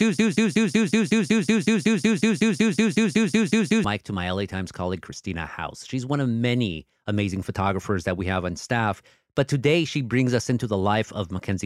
mic to my LA Times colleague, Christina House. She's one of many amazing photographers that we have on staff, but today she brings us into the life of Mackenzie